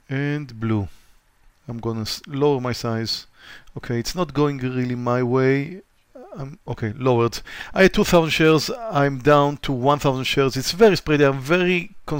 And blue. I'm gonna lower my size. Okay, it's not going really my way. I'm, um, okay, lowered. I had 2,000 shares. I'm down to 1,000 shares. It's very spread. I'm very